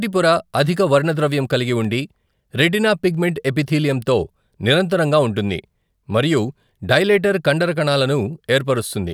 పొర అధిక వర్ణద్రవ్యం కలిగి ఉండి, రెటీనా పిగ్మెంట్ ఎపిథీలియంతో నిరంతరంగా ఉంటుంది మరియు డైలేటర్ కండర కణాలను ఏర్పరుస్తుంది.